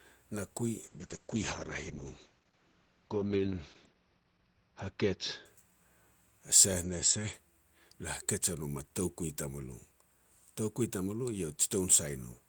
na kui bete kui haraeh i nom. Komin hakej e seh ne seh, le hakej e nom a toukui tamulo. Toukui tamulo eiau tsitoun sai no,